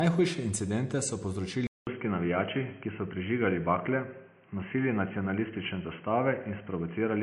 Najhujše incidente so povzročili ruski navijači, ki so prižigali bakle, nosili nacionalistične zastave in sprovocirali